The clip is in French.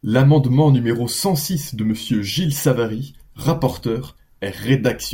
L’amendement numéro cent six de Monsieur Gilles Savary, rapporteur, est rédactionnel.